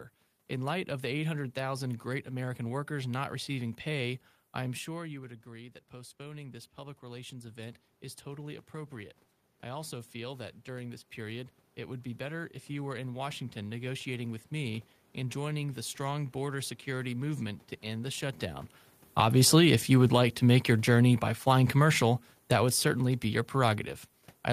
In light of the 800,000 great American workers not receiving pay, I am sure you would agree that postponing this public relations event is totally appropriate. I also feel that during this period, it would be better if you were in Washington negotiating with me and joining the strong border security movement to end the shutdown. Obviously, if you would like to make your journey by flying commercial, that would certainly be your prerogative. I